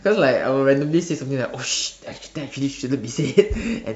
cause like I would randomly say something like oh shit that that actually shouldn't be said and